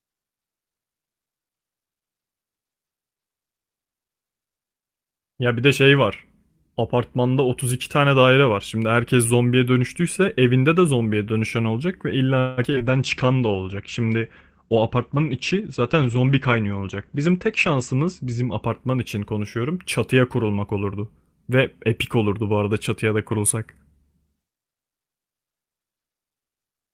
Ya bir de şey var. Apartmanda 32 tane daire var. Şimdi herkes zombiye dönüştüyse evinde de zombiye dönüşen olacak ve illaki evden çıkan da olacak. Şimdi o apartmanın içi zaten zombi kaynıyor olacak. Bizim tek şansımız bizim apartman için konuşuyorum çatıya kurulmak olurdu. Ve epik olurdu bu arada çatıya da kurulsak.